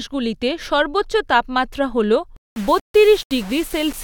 মাসগুলিতে সর্বোচ্চ তাপমাত্রা হল বত্তিরিশ ডিগ্রি সেলসিয়াস।